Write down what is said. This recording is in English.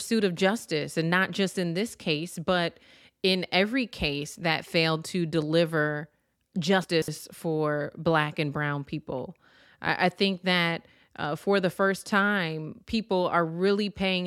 pursuit of justice and not just in this case but in every case that failed to deliver justice for black and brown people i, I think that uh, for the first time people are really paying